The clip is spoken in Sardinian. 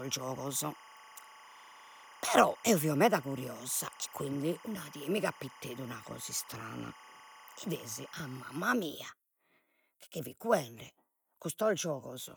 giogos, però eo fio meda curiosa e quindi una die mi capiteit una cosa istrana, 'idesi a mamma mia chi che fit cuende custos giogos